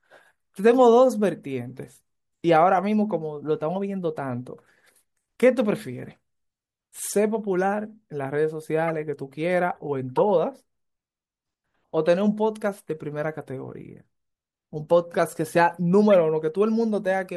Tenemos dos vertientes y ahora mismo como lo estamos viendo tanto, ¿qué tú prefieres? ¿Ser popular en las redes sociales que tú quieras o en todas? ¿O tener un podcast de primera categoría? Un podcast que sea número uno, que todo el mundo tenga que